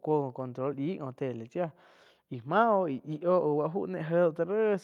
cuoh oh control yi oh tle chía íh máh oh íh yí oh au báh fu né jé dau ré